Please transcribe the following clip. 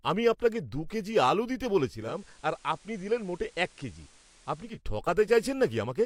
আমি আপনাকে দু'কেজি আলু দিতে বলেছিলাম আর আপনি দিলেন মোটে এক কেজি! আপনি কি ঠকাতে চাইছেন নাকি আমাকে?